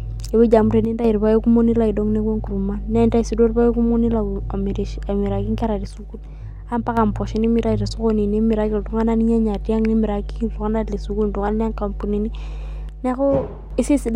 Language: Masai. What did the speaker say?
ineweji amuu tenintayu irpaek kumok nilo aidong' neeku enkurma. Naa tenintayu sii irpaek kumok nilo amiraki nkre te suku mpaka mposho nilo amir nimiraki iltung'ana ninyanya tiang' nimirakiki iltung'ana le sukul inkapunini neeku esiai sidai